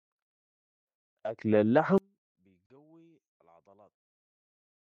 اكل اللحم بيقوي العضلات